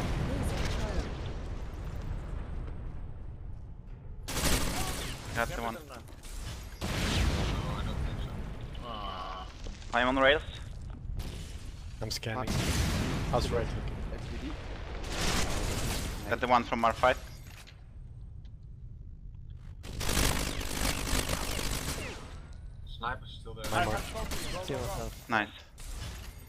Got the one. I'm on the rails. I'm scanning. How's right looking? Got the one from our fight. Sniper's still there. One more. Heal myself. Nice.